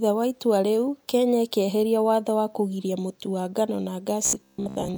wa itua rĩu, Kenya nĩ ĩkieheria watho wa kũgiria mũtu wa ngano na ngasi kuuma